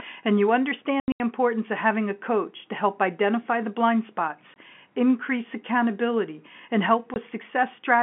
and you understand the importance of having a coach to help identify the blind spots, increase accountability, and help with success